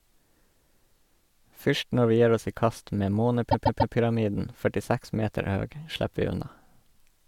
Fyrst når vi gjer oss i kast med månepyramiden, 46 meter høg, slepp vi unna.